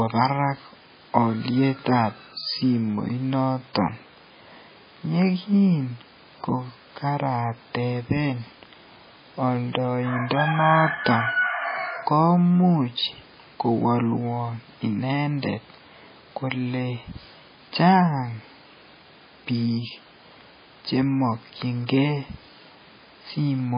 barak olietab simoinoton yekingokarateben oldointo noton komuch kowolwon inendet kolee chang biik chemokyinge simoit